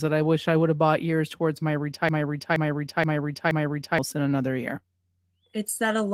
that I wish I would have bought years towards my retirement else in another year. It's that a